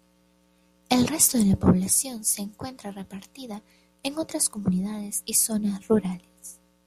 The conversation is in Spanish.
El resto de la población se encuentra repartida en otras comunidades y zonas rurales.